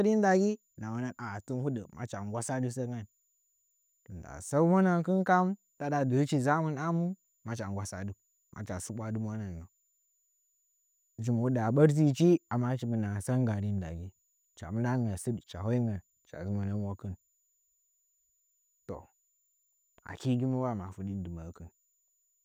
sərin nda gi hɨna monən tɨn hudə macha nggwasədɨ səngən tun nda səunəngənkɨnkam tadla dɨn ɗzaammi amu macha nggwa sadɨ macha tsiɓwadɨ monon nə hɨchiwo hudə a ɓərdɨchi amma hɨchin nahan sən nggarin nda gi hɨcha mɨnan ngən sɨɗ hɨcha həingən hɨcha wuran mwakɨn toh aki ‘wana wadɨ dɨmə ‘əkɨn